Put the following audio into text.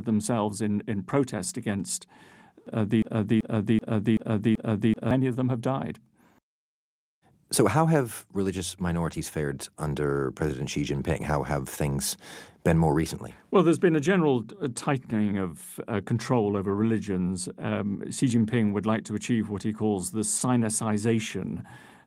themselves in, in protest against uh, these many of them have died. So, how have religious minorities fared under President Xi Jinping? How have things been more recently? Well, there's been a general uh, tightening of uh, control over religions. Um, Xi Jinping would like to achieve what he calls the Sinicization